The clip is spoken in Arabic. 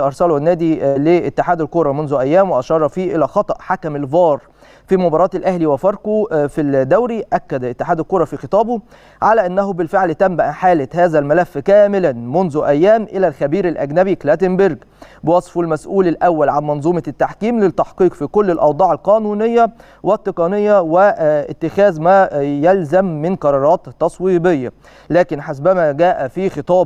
أرسله النادي آه، لاتحاد الكرة منذ أيام وأشار فيه إلى خطأ حكم الفار في مباراة الأهلي وفاركو آه، في الدوري أكد اتحاد الكرة في خطابه على أنه بالفعل تم إحالة هذا الملف كاملا منذ أيام إلى الخبير الأجنبي كلاتنبرج بوصفه المسؤول الأول عن منظومة التحكيم للتحقيق في كل الأوضاع القانونية والتقنية واتخاذ ما يلزم من قرارات تصويبية لكن حسبما جاء في خطاب